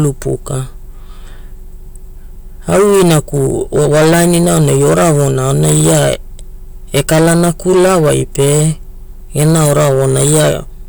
puka. Au Inaku wa laaninai ora voona aonai ia e kala nakula wai pe gena ora voona ia